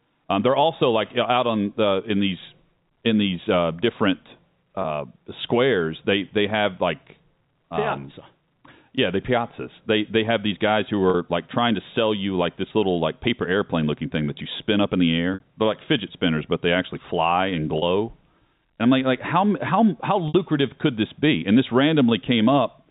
Um, they're also like out on the, uh, in these in these uh, different uh, squares, they they have like um, piazza. Yeah, the piazzas. They they have these guys who are like trying to sell you like this little like paper airplane looking thing that you spin up in the air. They're like fidget spinners, but they actually fly and glow. And I'm like like how how how lucrative could this be? And this randomly came up,